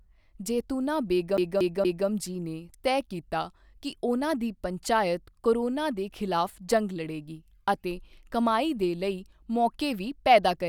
ਜੈਤੂਨਾ ਬੇਗ਼ਮ ਜੀ ਨੇ ਤੈਅ ਕੀਤਾ ਕੀ ਉਨ੍ਹਾਂ ਦੀ ਪੰਚਾਇਤ ਕੋਰੋਨਾ ਦੇ ਖਿਲਾਫ ਜੰਗ ਲੜੇਗੀ ਅਤੇ ਕਮਾਈ ਦੇ ਲਈ ਮੌਕੇ ਵੀ ਪੈਦਾ